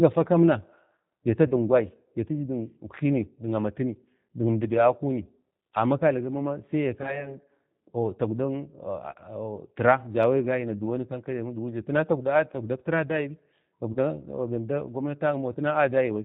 gafa kam na yata dik jgwai, yata du uktlini dik amatini dit əmdi be a kuni amma kalagi mama sai ya kayak or taukdak tira jawe gagina diwoni kanka jlami du wujir, taukda, taukdak tira a dagi bi bai əmda gwamnati akin agi tira tina andai bai